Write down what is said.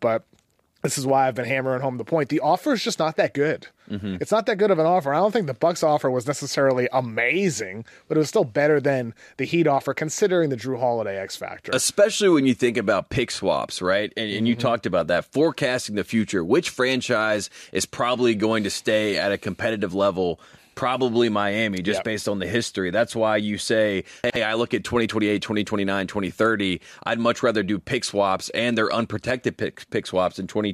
but this is why I've been hammering home the point. The offer is just not that good. Mm-hmm. It's not that good of an offer. I don't think the Bucks offer was necessarily amazing, but it was still better than the Heat offer, considering the Jrue Holiday X factor. Especially when you think about pick swaps, right? And, and mm-hmm. you talked about that forecasting the future. Which franchise is probably going to stay at a competitive level probably Miami just yep. based on the history. That's why you say, hey, I look at 2028, 2029, 2030. I'd much rather do pick swaps and their unprotected pick, pick swaps in